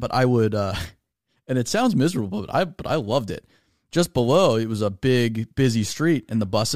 But I would, uh, and it sounds miserable, but I but I loved it. Just below, it was a big busy street, and the buses